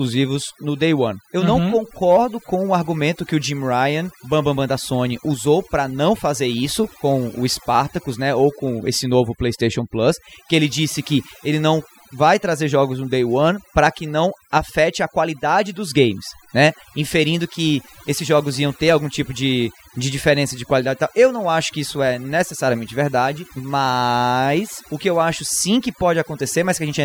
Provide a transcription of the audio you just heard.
exclusivos no Day One. Eu uhum. não concordo com o argumento que o Jim Ryan, Bam Bam da Sony, usou para não fazer isso com o Spartacus, né, ou com esse novo PlayStation Plus, que ele disse que ele não vai trazer jogos no Day One para que não afete a qualidade dos games, né? Inferindo que esses jogos iam ter algum tipo de, de diferença de qualidade e tal. Eu não acho que isso é necessariamente verdade, mas o que eu acho sim que pode acontecer, mas que a gente